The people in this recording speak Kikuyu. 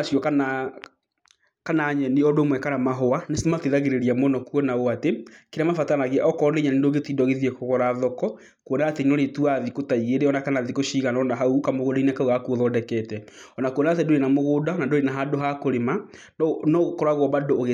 macio o ũndũ ũmwe kana nyeni kana mahũa nĩ cimateithagĩrĩria mũno, kuona ũũ atĩ kĩrĩa mabataranagia okorwo nĩ nyeni ndũngĩtinda ũgĩthiĩ kũgũra thoko, kuona atĩ nĩ ũrĩtuaga thikũ ta igĩrĩ ona kana thikũ cigana ũna hau kamũgũnda-inĩ kau gaku ũthondekete. Ona kuona atĩ ndũrĩ na mũgũnda na ndũrĩ na handũ ha kũrĩma, no ũkoragwo bado